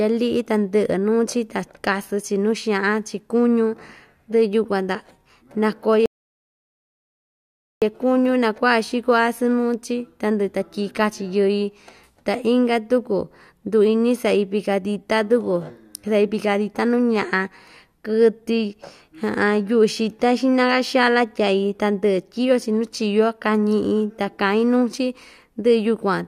liꞌi tandɨꞌɨ nuu‑chi ta kasɨn‑nuu xaꞌan chiꞌin kuñu ndɨꞌɨ yukuan ta nakoye kuñu nakuaꞌa xiko asɨn nuu‑chi ta ndɨꞌɨ ta tyiꞌi kachi yɨi ta inka tuku nduu iñi saꞌi picadita tuku saꞌi picadita nuu ñaꞌa kɨtɨ yuꞌu xita xiꞌna‑ka xaꞌla tyai tandɨꞌɨ tyiꞌyo‑chi nuu chio kañiꞌi ta kain nuu‑chi ndɨꞌɨ yukuan